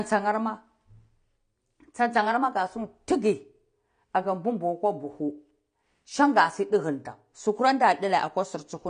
tsantsang, tsantsang kasi tigi mbubu kwa buhu san kasi dukta sukura da dilakwa sur jukuni